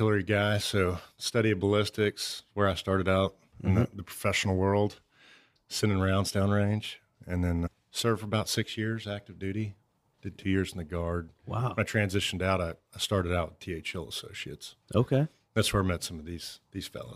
artillery guy, so study of ballistics, where I started out mm-hmm. in the, mm-hmm. the, professional world, sending rounds downrange, and then uh, served for about six years active duty. Did two years in the guard. Wow. When I transitioned out, I, I started out with T.H. Hill Associates. Okay. That's where I met some of these these fellows